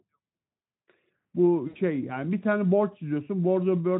Bu şey yani bir tane board çiziyorsun. Bordo